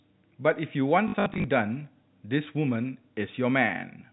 but if you want something done this woman is your man